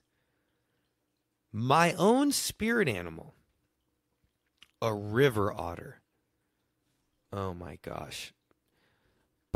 My own spirit animal, a river otter. Oh my gosh.